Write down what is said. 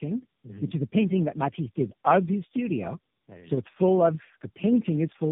mm-hmm. which is a painting that Matisse did of his studio. So it's full of the painting is full